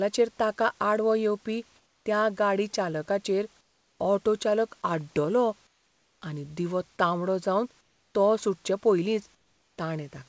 ताका आडवो येवपी त्या गाडी चालकाचेर ऑटो चालक आड्डलो आनी दिवो तांबडो जावन तो सुटचे पयलींच ताणें ताका